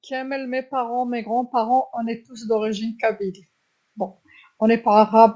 كامل والديا و جدودي، رانا قاع أصل قبايلي، أحنا مشي عرب،